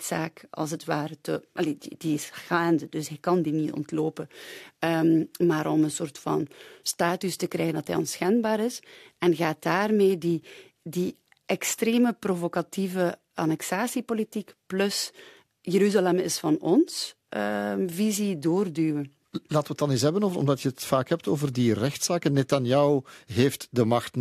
rechtszaak als het ware te. die, die, is gaande, dus hij kan die niet ontlopen. Ehm, maar om een soort van status te krijgen dat hij onschendbaar is. En gaat daarmee die, die extreme provocatieve annexatiepolitiek plus Jeruzalem is van ons ehm, visie doorduwen. Laten we het dan eens hebben over, omdat je het vaak hebt over die rechtszaken. Netanyahu heeft de macht